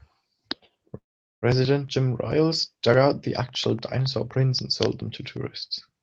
Resident Jim Ryals dug out the actual dinosaur prints and sold them to tourists.